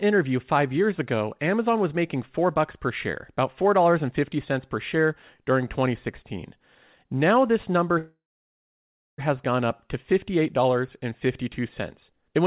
interview five years ago, Amazon was making four bucks per share, about $4.50 per share during 2016. Now, this number has gone up to $58.52. It